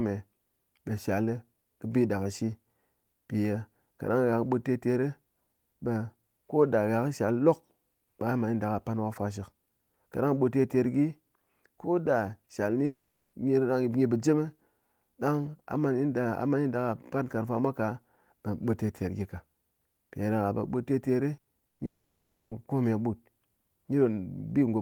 kome ɓe shall kɨ bi ɗa kɨ shi mpiye kaɗand gha kɨ ɓut terter ɓe koda gha kɨ shall lok ɓe gha man yanda gha pan wok fa shɨk káɗang ɓut terter gyi ɓe koda shall nyi nyɨ gyi bɨgyém ɗang a man yada a pan nkárng fa mwa ka, ɓe ɓut terter gyi ka mpi ɗáɗaka ɓe ɓut terter nyi kɨ kome kɨ ɓut nyi ɗo bi ngo